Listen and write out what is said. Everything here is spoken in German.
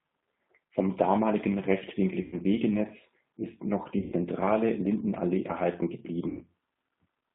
Vom damaligen rechtwinkligen Wegenetz ist noch die zentrale Lindenallee erhalten geblieben.